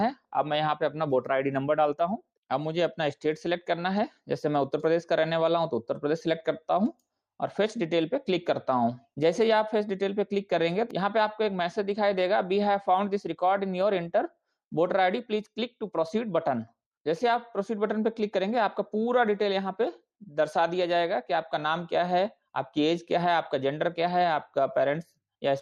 है अब मैं यहाँ पे अपना वोटर आईडी नंबर डालता हूँ अब मुझे अपना स्टेट सेलेक्ट करना है जैसे मैं उत्तर प्रदेश का रहने वाला हूँ तो उत्तर प्रदेश सेलेक्ट करता हूँ और फेस डिटेल पे क्लिक करता हूँ जैसे ही आप फेस डिटेल पे क्लिक करेंगे तो यहाँ पे आपको एक मैसेज दिखाई देगा we have found this record in your inter voter I please click to proceed button जैसे आप प्रोसीड बटन पे क्लिक करेंगे आपका पूरा डिटेल यहाँ पे दर्शा दिया जाएगा कि आपका नाम क्या है आपकी एज क्या है आपका जेंडर क्या है आपका पेरेंट्स या